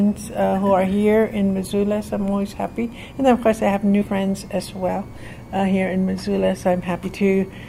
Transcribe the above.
friends uh, who are here in Missoula, so I'm always happy. And then, of course, I have new friends as well uh, here in Missoula, so I'm happy to